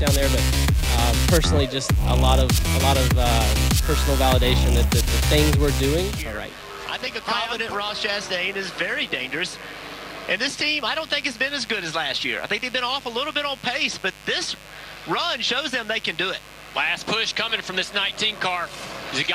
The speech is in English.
down there, but uh, personally, just a lot of a lot of uh, personal validation that the, the things we're doing are right. I think a confident Ross Chastain is very dangerous. And this team, I don't think has been as good as last year. I think they've been off a little bit on pace, but this run shows them they can do it. Last push coming from this 19 car. Has he